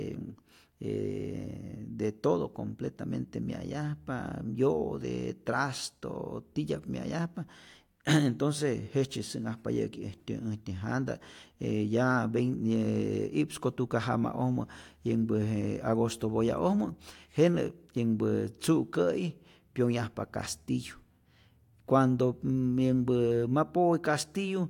de todo completamente mya'yajpa yo'te, trasto, titya'p mya'yajpa, entonce jejtzye sä'nhajpa yä'ki äjtyä äjtyä janta, je ya vein ee i'ps ko tuka jama'ojmä yänhpä je agosto boya'ojmä, jenä yänhpä tzu'kä'yi pyonhyajpa kastiyu, cuando yänhpä ma powe kastiyu